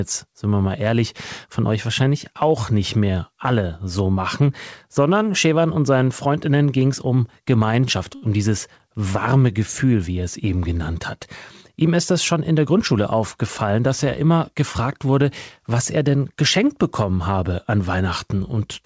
jetzt sind wir mal ehrlich, von euch wahrscheinlich auch nicht mehr alle so machen, sondern Schewan und seinen Freundinnen ging es um Gemeinschaft, um dieses warme Gefühl, wie er es eben genannt hat. Ihm ist das schon in der Grundschule aufgefallen, dass er immer gefragt wurde, was er denn geschenkt bekommen habe an Weihnachten. Und